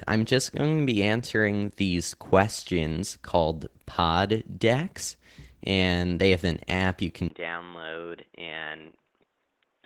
I'm just going to be answering these questions called pod decks. And they have an app you can download and